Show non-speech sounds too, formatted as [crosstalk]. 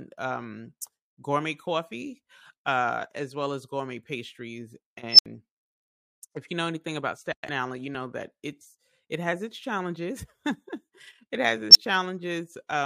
um, gourmet coffee uh, as well as gourmet pastries. And if you know anything about Staten Island, you know that it's it has its challenges. [laughs] it has its challenges.